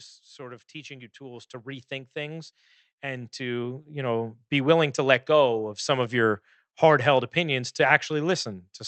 just sort of teaching you tools to rethink things and to you know be willing to let go of some of your hard held opinions to actually listen to